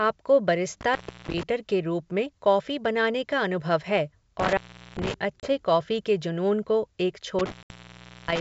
आपको barista waiter के रूप में कॉफ़ी बनाने का अनुभव है अच्छे कॉफ़ी के जुनून को एक छोटे